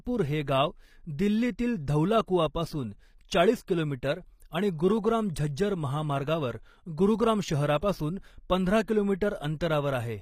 हे गाव दिल्लीतील धौलाकुआपासून चाळीस किलोमीटर आणि गुरुग्राम झज्जर महामार्गावर गुरुग्राम शहरापासून पंधरा किलोमीटर अंतरावर आहे.